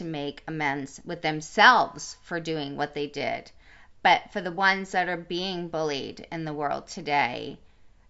make amends with themselves for doing what they did. But for the ones that are being bullied in the world today,